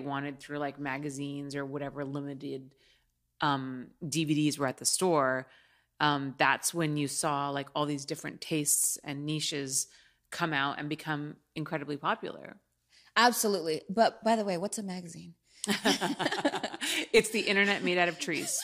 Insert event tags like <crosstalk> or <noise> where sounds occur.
wanted through like magazines or whatever limited um, DVDs were at the store. Um, that's when you saw like all these different tastes and niches come out and become incredibly popular. Absolutely. But by the way, what's a magazine? <laughs> it's the internet made out of trees.